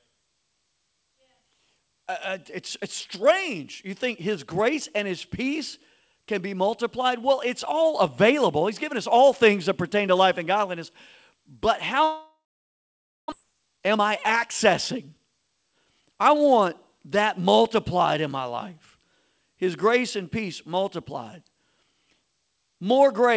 Uh, uh, it's, it's strange. You think His grace and His peace can be multiplied? Well, it's all available. He's given us all things that pertain to life and godliness, but how am I accessing? I want that multiplied in my life. His grace and peace multiplied. More grace.